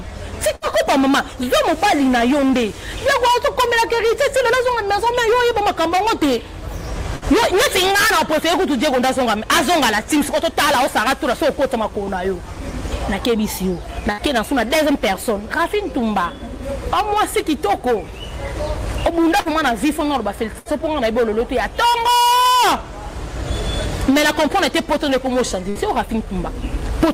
tika kopa mama zwa mobali na yo nde yango azokomelaka héritier ti lelo azonga maison me yo oyeba makambo yango te yo neti nga na oprefere kutu diego nde azongami azongala tim soko totala osara tula so okota makolo na yo nakebisi yo nake na nsu na deuxième personne rafi ntumba amwasi kitoko obunda vraimen na vie fonga oloba félicitation mpo nga na yebi ololo to ya tongo mais na comprendre te poto nde ekomi ochandise o rafi ntumba poto